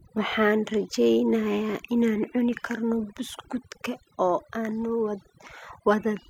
Waxaan rajeynayaa inaan cuni karno buskudka oo aan wada